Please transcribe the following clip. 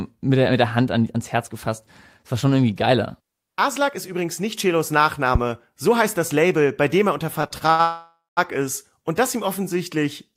mit der, mit der Hand an, ans Herz gefasst. Das war schon irgendwie geiler. Aslak ist übrigens nicht Celos Nachname, so heißt das Label, bei dem er unter Vertrag ist und das ihm offensichtlich